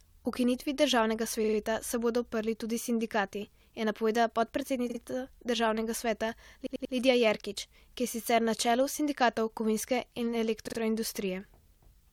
Ukinitvi državnega sveta se bodo uprli tudi sindikati, je napovedala podpredsednica državnega sveta Lidija Jerkič, ki je sicer na čelu sindikatov kovinske in elektroindustrije.